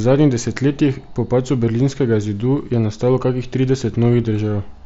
zadnjih desetletjih, po padcu berlinskega zidu, je nastalo kakih trideset novih držav.